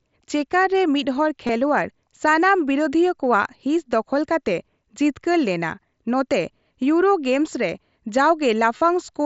ᱪᱮᱠᱟᱨ ᱨᱮ ᱢᱤᱫᱦᱚᱲ ᱠᱷᱮᱞᱚᱣᱟᱲ ᱥᱟᱱᱟᱢ ᱵᱤᱨᱩᱫᱷᱤᱭᱟᱹ ᱠᱚᱣᱟᱜ ᱦᱤᱸᱥ ᱫᱚᱠᱷᱚᱞ ᱠᱟᱛᱮ ᱡᱤᱛᱠᱟᱹᱨ ᱞᱮᱱᱟ ᱱᱚᱛᱮ ᱤᱭᱩᱨᱳ ᱜᱮᱢᱥ ᱨᱮ ᱡᱟᱣᱜᱮ ᱞᱟᱯᱷᱟᱝ ᱥᱠᱳᱨ